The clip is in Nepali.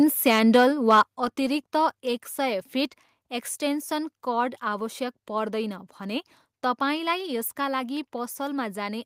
स्यान्डल, वा अतिरिक्त एक सय फिट एक्स्टेन्सन कर्ड आवश्यक पर्दैन भने, तपाईँलाई यसका लागि पसलमा जाने